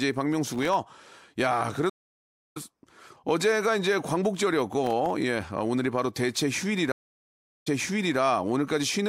박명수고요. 야, 그래도 어제가 이제 광복절이었고 예, 어, 오늘이 바로 대체 휴일이라 오늘까지 쉬는